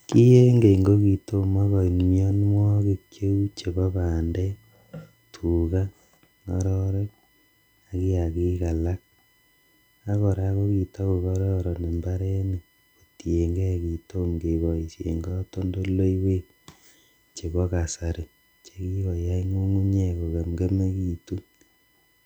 Ki en keny kokitomo koit mianwokik cheu chepo bandek, Tuka, ng'ororek ak kiaki alak ,ak kora ko kitokokororon mbarenik kotienge kitomo keboisien katoltoleywek chepo kasari chekikoya ng'ung'unyek kokemkemekitu